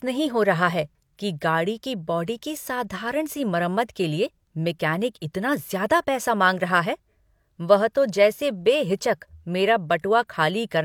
नहीं हो रहा है कि गाड़ी की बॉडी की साधारण सी मरम्मत के लिए मैकेनिक इतना ज्यादा माँग रहा है! वह तो जैसे बेहिचक मेरा बटुआ खाली